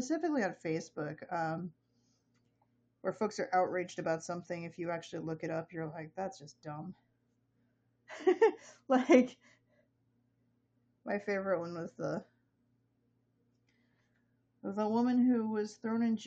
specifically on Facebook, um, where folks are outraged about something. If you actually look it up, you're like, that's just dumb. like, my favorite one was the the woman who was thrown in